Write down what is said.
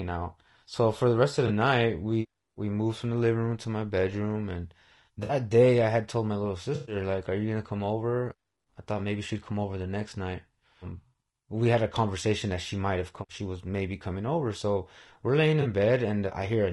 out. So for the rest of the night, we we moved from the living room to my bedroom and that day I had told my little sister like, "Are you gonna come over?" I thought maybe she'd come over the next night we had a conversation that she might have come, she was maybe coming over. So we're laying in bed and I hear a